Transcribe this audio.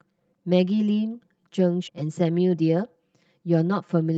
Maggie Lim Zeng and Samuel Dyer you are not familiar